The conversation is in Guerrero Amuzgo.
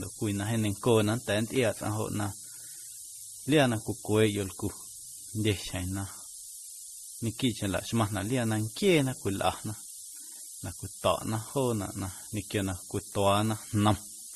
ndoꞌ cwii na jeeⁿ neiⁿncooꞌ na nnda̱a̱ nntꞌiaaꞌ tsꞌaⁿ joꞌ na liaa na cwicueeꞌ yolcu jndye xjeⁿ na ñequiiꞌcheⁿ laxmaⁿnaꞌ liaa na nquieena cwilꞌana na cwito̱ꞌna joonaꞌ ñequio na cwituaana jnom